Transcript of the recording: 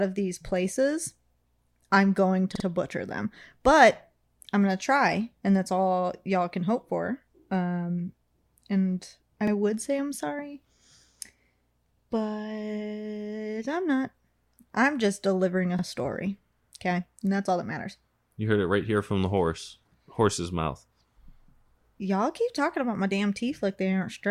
of these places I'm going to butcher them. But I'm going to try, and that's all y'all can hope for. Um, and I would say I'm sorry, but I'm not. I'm just delivering a story. Okay. And that's all that matters. You heard it right here from the horse, horse's mouth. Y'all keep talking about my damn teeth like they aren't